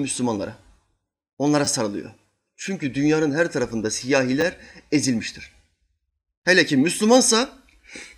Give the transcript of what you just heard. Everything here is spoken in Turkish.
Müslümanlara. Onlara sarılıyor. Çünkü dünyanın her tarafında siyahiler ezilmiştir. Hele ki Müslümansa